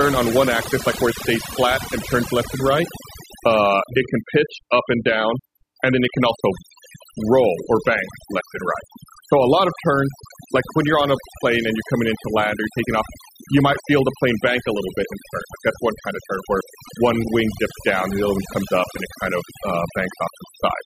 on one axis, like where it stays flat and turns left and right. Uh, mm-hmm. It can pitch up and down, and then it can also roll or bank left and right. So a lot of turns, like when you're on a plane and you're coming into land or you're taking off, you might feel the plane bank a little bit and turn. Like that's one kind of turn where one mm-hmm. wing dips down and the other one comes up and it kind of uh, banks off to the side.